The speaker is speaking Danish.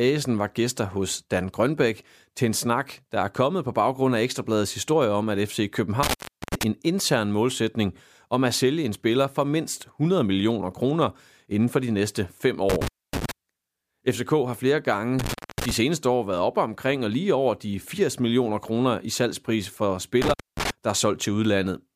Asen var gæster hos Dan Grønbæk til en snak, der er kommet på baggrund af Ekstrabladets historie om, at FC København en intern målsætning om at sælge en spiller for mindst 100 millioner kroner inden for de næste fem år. FCK har flere gange seneste år været op omkring og lige over de 80 millioner kroner i salgspris for spillere, der er solgt til udlandet.